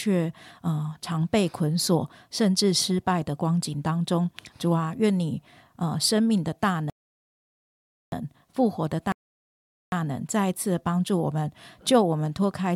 却呃常被捆锁，甚至失败的光景当中。主啊，愿你。啊，生命的大能，复活的大能，再一次帮助我们，救我们脱开